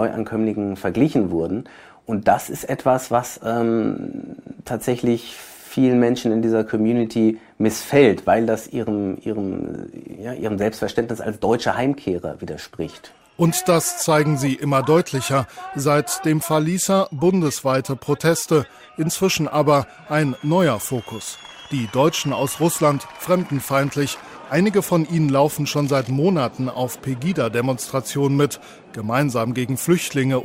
Neuankömmlingen verglichen wurden. Und das ist etwas, was ähm, tatsächlich vielen Menschen in dieser Community missfällt, weil das ihrem, ihrem, ja, ihrem Selbstverständnis als deutscher Heimkehrer widerspricht. Und das zeigen sie immer deutlicher. Seit dem Verließer bundesweite Proteste, inzwischen aber ein neuer Fokus. Die Deutschen aus Russland, fremdenfeindlich, Einige von ihnen laufen schon seit Monaten auf Pegida-Demonstrationen mit, gemeinsam gegen Flüchtlinge